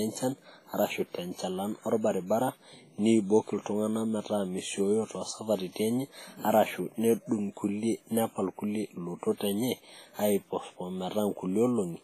enchan. arashu tenchalan orbaribara. neibok iltunganak metaa meibooyo toosaparitin enye arashu nedung, nepal kulie intonat enye ai postpone pee inkulie olongi